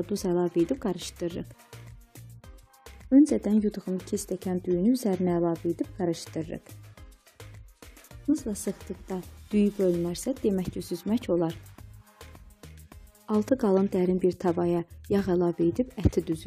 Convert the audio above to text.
duz əlavə edib qarışdırırıq. Öncədən yuduğum 2 stəkan düyünü üzərinə əlavə edib qarışdırırıq. Barmağımızla sıxdıqda düyü bölünərsə, demək ki, süzmək olar. 6 qalın dərin bir tavaya yağ əlavə edib əti